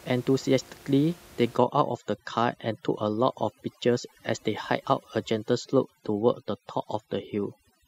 enthusiastically they got out of the car and took a lot of pictures as they hiked up a gentle slope toward the top of the hill